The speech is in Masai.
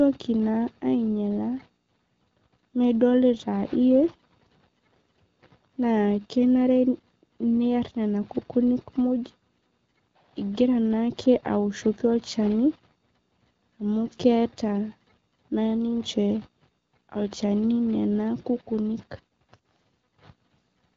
mitoki naa ainyala midolta iyie na kenare niar nona kukuni imvira ake aoshoki olchani amu keeta olchani nona kukunik